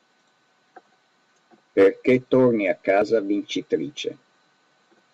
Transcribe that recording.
Perché torni a casa vincitrice.